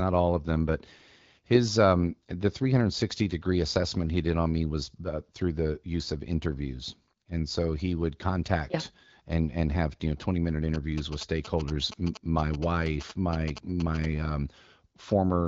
Not all of them, but his um, the 360 degree assessment he did on me was uh, through the use of interviews, and so he would contact. Yeah. And, and have you know 20 minute interviews with stakeholders m- my wife my my um, former